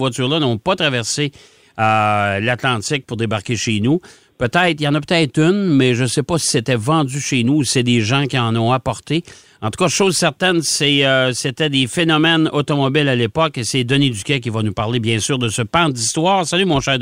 voitures-là n'ont pas traversé euh, l'Atlantique pour débarquer chez nous. Peut-être, il y en a peut-être une, mais je ne sais pas si c'était vendu chez nous ou si c'est des gens qui en ont apporté. En tout cas, chose certaine, c'est, euh, c'était des phénomènes automobiles à l'époque et c'est Denis Duquet qui va nous parler, bien sûr, de ce pan d'histoire. Salut, mon cher